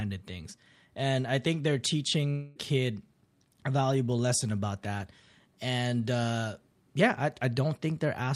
handed things. And I think they're teaching kid a valuable lesson about that. And uh, yeah, I, I don't think they're